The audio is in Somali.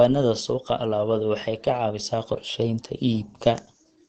diiwaannada suuqa alaabadu waxay ka caawisaa qorsheynta iibka.